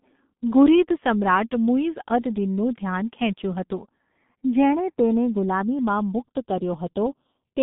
ઘુરિદ સમ્રાટ મુઇઝ અદ દિનનું ધ્યાન ખેંચ્યું હતું, જેણે તેને ગુલામીમાં મુક્ત કર્યો હતો,